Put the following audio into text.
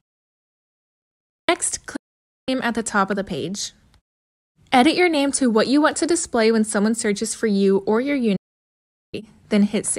Next, click name at the top of the page. Edit your name to what you want to display when someone searches for you or your unit then hit